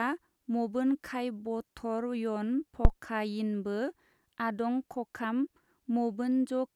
मबोनखायबथरयनफखायिनबो ओदंखखाम